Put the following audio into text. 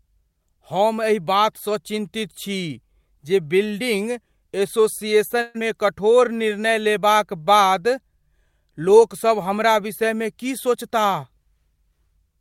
हम एहि बातसँ चिन्तित छी जे बिल्डिङ्ग एसोसिएशनमे कठोर निर्णय लेबाक बाद लोकसभ हमरा विषयमे की सोचताह।